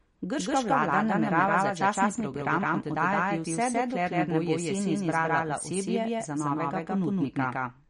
Grška vlada namerava začasni program oddajati vse dokler ne bo jeseni izbrala osebje za novega ponudnika.